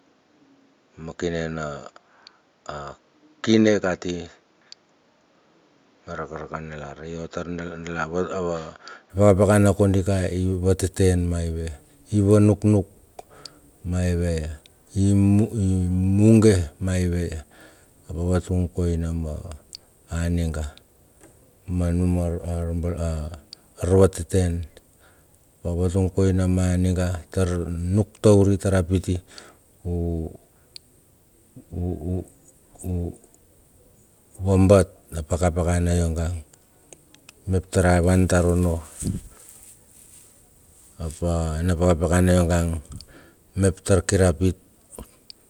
ma kine na a kine kati ma rakaraka nalar yo tar dala va pakapakana kodika, vateten maive ivanuknuk maivei ia i muge maive ia vatung koina ma aninga ma num arba arvatetean ap a vatung koina ma a ninga tar nuk taur a pit i u u u u vabat na pakapakana iongang mep tar kir a pit.